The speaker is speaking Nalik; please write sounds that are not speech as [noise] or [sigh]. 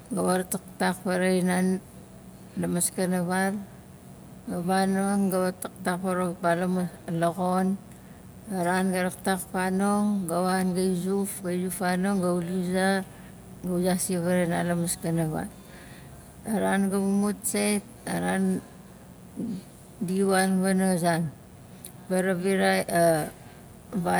ga wa rataktak faraxain nan la maskana val, xa vanong ga wa taktak farawauk ipa la mun la xon a ran ga raktak fanong, ga wan gai zuf, gai zuf fanong, ga uli uza, ga uza si faraxain nan la maskana val a ran ga mumut sait a ran di wan wana zan faravirai [hesitation] val